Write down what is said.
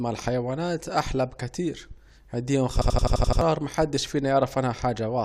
مع الحيوانات أحلى بكتير، عنديهم خبايا وأسرار محدش يعرف عنها حاجة